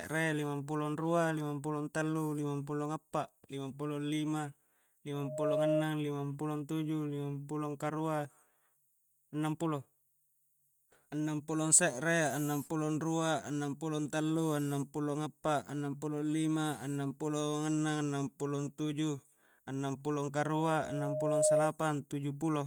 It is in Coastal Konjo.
se're limang pulo rua, limang pulo tallu, limang pulo appa, limang pulo lima, limang pulo annang, limang pulo tuju, limang pulo karua annang pulo, annang pulo se're, annang pulo rua, annang pulo tallu annang pulo appa, annang pulo lima annang pulo annang, annang pulo tuju, annang pulo karua, annang pulo salapang tujung pulo,